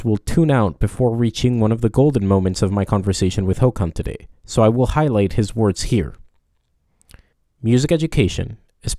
will tune out before reaching one of the golden moments of my conversation with Håkan today, so I will highlight his words here. Music education,